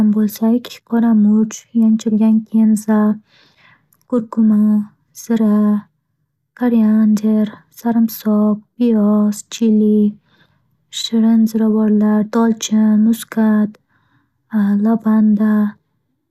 bo'lsak: qoramurch, yanchilgan kenza, qurquma ,zira, kareander, sarimsoq, piyoz, chili, shirin ziravorlar: dolchin, musqat, lavanda,